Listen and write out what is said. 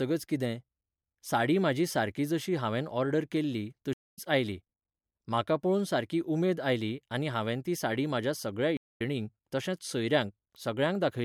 करतगच कितें? साडी म्हाजी सारकी जशी हांवेंन ऑर्डर केल्ली, तशीच आयली. म्हाका पळोवन सारकी उमेद आयली आनी हांवेन ती साडी म्हाज्या सगळ्यां इश्टिणींक, तशेंच सोयऱ्यांक, सगळ्यांक दाखयली.